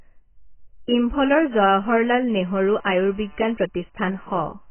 ইম্ফলৰ জৱাহৰলাল নেহৰু আৰ্য়ুবিজ্ঞান প্ৰতিষ্ঠান শ